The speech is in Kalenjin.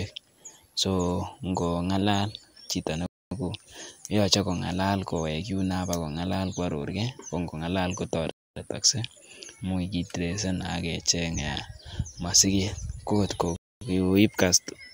So oche kong'alal kowek yuno akobokworor gei ako ngong'alal koteretoksei ,imuch kitresen akecheng' mosiget ko kotko kikoib